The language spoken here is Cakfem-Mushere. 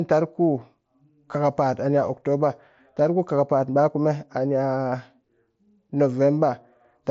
tar kakapa'at ani'a october, tar ku kakapa'at ba kume ani'a november,